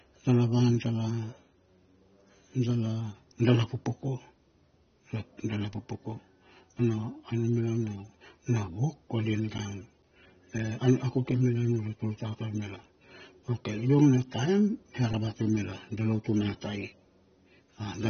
dala van dala, dala dala popoko ap dala popoko na numila na na wok komdi niga ye a a kokoe mila nunure tul tar tar mila. Okey yong na time, ya ravate mila dala utuma tai, dala